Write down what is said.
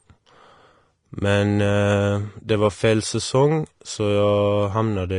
Men det var feil sesong, så jeg havnet